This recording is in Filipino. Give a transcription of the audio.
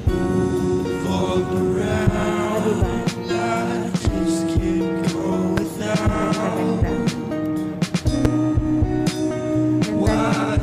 Ah, diba?